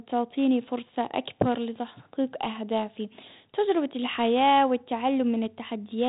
،تعطيني فرصة أكبر لتحقيق أهدافي، تجربة الحياة والتعلم من التحديات،